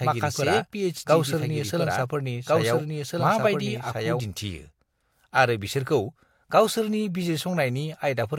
माखासे पि.एइच.डि. दिथागिरिफोरा गावसोरनि सोलोंसाफोरनि सायाव माबायदि आखु दिन्थियो आरो बिसोरखौ गावसोरनि बिजिरसंनायनि आयदाफोरखौ